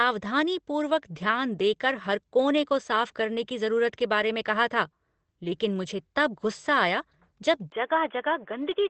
सावधानीपूर्वक ध्यान देकर हर कोने को साफ करने की जरूरत के बारे में कहा था लेकिन मुझे तब गुस्सा आया जब जगह जगह गंदगी छूटी